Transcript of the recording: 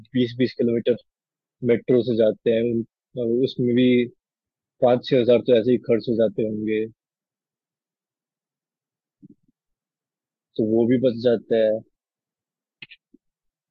बीस बीस kilometre metro से जाते हैं उन- उसमें भी पाँच छह हजार तो ऐसे ही खर्च हो जाते होंगे तो वो भी बच जाता है